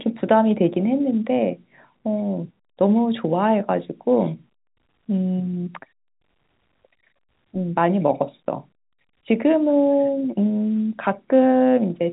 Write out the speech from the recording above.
좀 부담이 되긴 했는데 어, 너무 좋아해가지고 음, 음, 많이 먹었어. 지금은 음, 가끔 이제